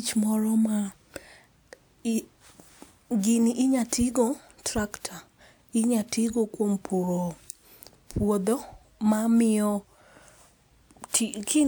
moro ma gini inya ti go trakta. Inya ti go kuom puro podho ma miyo ka in